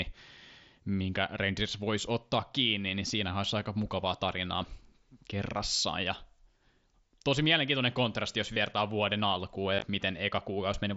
minkä Rangers voisi ottaa kiinni, niin siinä olisi aika mukavaa tarinaa kerrassaan. Ja tosi mielenkiintoinen kontrasti, jos vertaa vuoden alkuun, että miten eka kuukausi meni